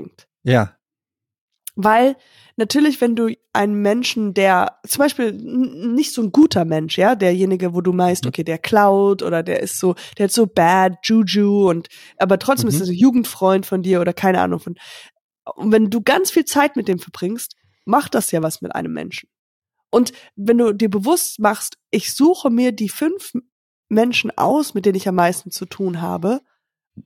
Ja. Weil natürlich, wenn du einen Menschen, der zum Beispiel nicht so ein guter Mensch, ja, derjenige, wo du meinst, mhm. okay, der klaut oder der ist so, der hat so bad Juju und aber trotzdem mhm. ist er so Jugendfreund von dir oder keine Ahnung von. Und wenn du ganz viel Zeit mit dem verbringst, macht das ja was mit einem Menschen. Und wenn du dir bewusst machst, ich suche mir die fünf Menschen aus, mit denen ich am meisten zu tun habe